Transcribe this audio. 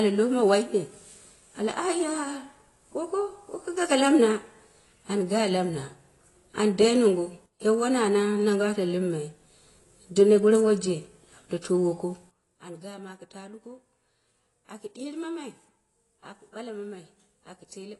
Ale loma waine, ale ai- ya- yollo yoko gako lamɨna, anga lamɨna, an dai nongo, yau wa nana nongo ata lɨmmai, dono goro wojje, to woko, an gama aku ta ɗuko, aku ɗiri mamai, aku ɓala mamai akɨ tele